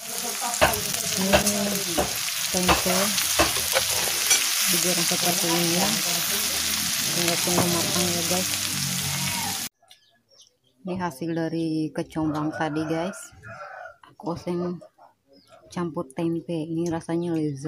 pa bigaran papatuin niya hingga po lumapang ya guys ini hasil dari kecombang tadi guys aku sing campur tempe ini rasanya lezat